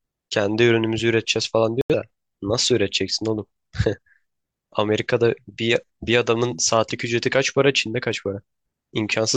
Kendi ürünümüzü üreteceğiz falan diyor da nasıl üreteceksin oğlum? Amerika'da bir bir adamın saatlik ücreti kaç para? Çin'de kaç para? İmkansız